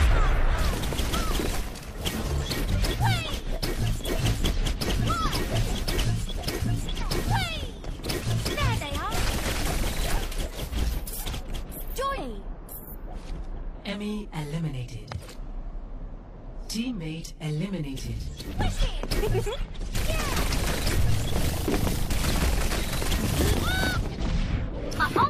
Enemy eliminated. Teammate eliminated.